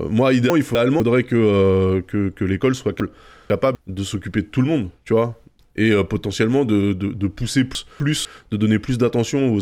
moi, idéalement, il faudrait que que, l'école soit capable de s'occuper de tout le monde, tu vois, et potentiellement de, de, de pousser plus, de donner plus d'attention aux